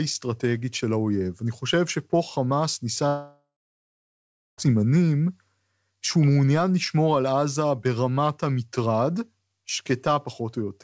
אסטרטגית של האויב. אני חושב שפה חמאס ניסה סימנים שהוא מעוניין לשמור על עזה ברמת המטרד, שקטה פחות או יותר,